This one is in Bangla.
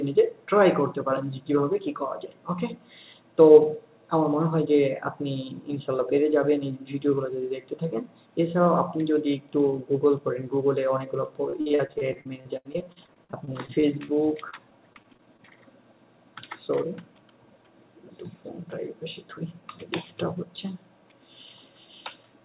নিজে ট্রাই করতে পারেন যে কীভাবে কী করা যায় ওকে তো আমার মনে হয় যে আপনি ইনশাল্লাহ বেড়ে যাবেন এই ভিডিওগুলো যদি দেখতে থাকেন এছাড়াও আপনি যদি একটু গুগল করেন গুগলে অনেকগুলো ই আছে অ্যাড ম্যানেজার নিয়ে আপনি ফেসবুক সরি ফেসবুক